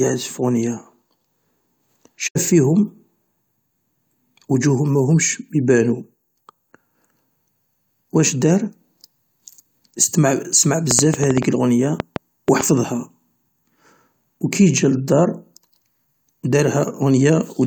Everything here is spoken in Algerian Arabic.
يعزف غنية، شاف فيهم وجوههم مهومش يبانو، واش دار، اسمع بزاف هاذيك الغنية واحفضها وكي جا للدار دارها غنية